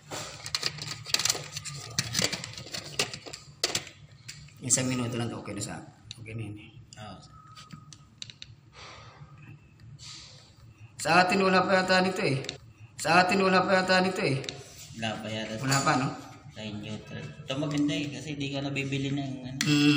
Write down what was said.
Isang minuto lang okay na sa Okay na yun eh. Oh. Sa atin wala pa yata nito eh. Wala pa yata. Wala pa no? Line neutral. Ito maganda eh kasi hindi ka nabibili ng ano.